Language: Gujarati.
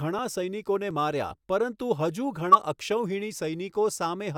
ઘણા સૈનિકોને માર્યાં પરંતુ હજુ ઘણા અક્ષૌહિણી સૈનિકો સામે